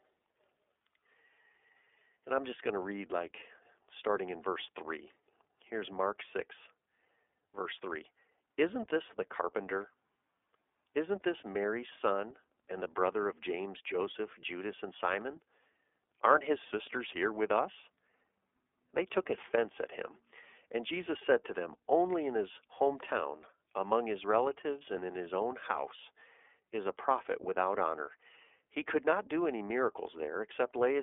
And I'm just going to read like starting in verse 3. Here's Mark 6, verse 3. Isn't this the carpenter isn't this Mary's son and the brother of James, Joseph, Judas, and Simon? Aren't his sisters here with us? They took offense at him. And Jesus said to them, Only in his hometown, among his relatives, and in his own house is a prophet without honor. He could not do any miracles there except lay his